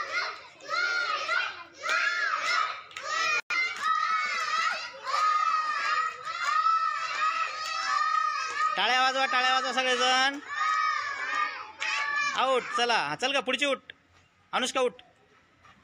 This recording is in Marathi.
टाळ्या वाजवा टाळ्या वाजवा सगळेजण आऊट चला चल का पुढची उठ अनुष्का उठ